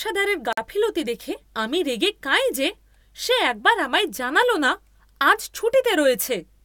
ব্যবসাদারের গাফিলতি দেখে আমি রেগে কাঁই যে, সে একবার আমায় জানালো না আজ ছুটিতে রয়েছে!